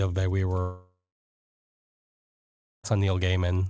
other day, we were on Neil Gaiman